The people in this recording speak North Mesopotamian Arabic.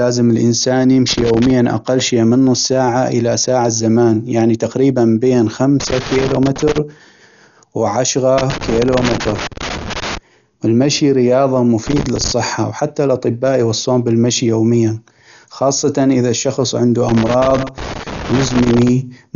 لازم الإنسان يمشي يوميا أقل شي من نص ساعة إلى ساعة زمان ، يعني تقريباً بين خمس كيلومتر وعشغا كيلو متر ، المشي رياضة ومفيد للصحة وحتى الأطباء يوصون بالمشي يومياً ، خاصة إذا الشخص عندو أمراض مزمني